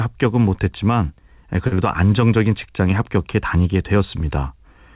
합격은 못했지만 예, 그래도 안정적인 직장에 합격해 다니게 되었습니다.